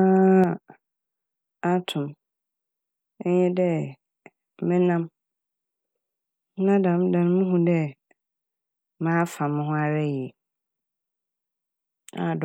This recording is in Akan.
paa a ato m' enye dɛ menam na dɛm da no muhu dɛ mafa mo ho ara yie a